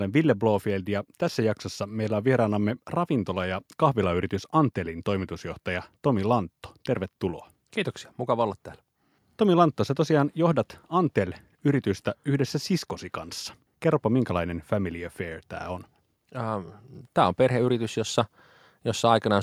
olen Ville Blofield ja tässä jaksossa meillä on vieraanamme ravintola- ja kahvilayritys Antelin toimitusjohtaja Tomi Lantto. Tervetuloa. Kiitoksia, mukava olla täällä. Tomi Lantto, sä tosiaan johdat Antel-yritystä yhdessä siskosi kanssa. Kerropa, minkälainen family affair tämä on? Ähm, tämä on perheyritys, jossa, jossa aikanaan